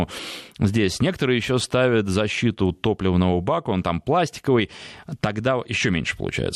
здесь некоторые еще ставят защиту топливного бака, он там пластиковый, тогда еще меньше получается.